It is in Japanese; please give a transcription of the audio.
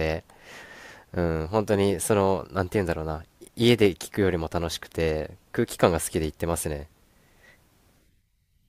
で、うん、本当に、その、なんて言うんだろうな、家で聞くよりも楽しくて、空気感が好きで行ってますね。